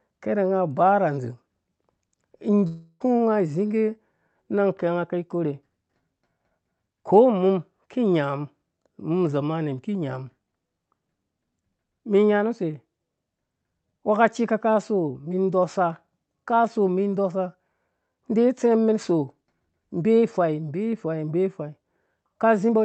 karh nga baa ra zing ngga ku nga zinnga anang kɛ anga aka korhe ko. mum kinga mum mum uzami ki nya mum mi nya nu sei agwhekaci ka kaso mi dosa kaso mi dɔsa ndeiwe utsɛ mum men ibea ifai ka zimbo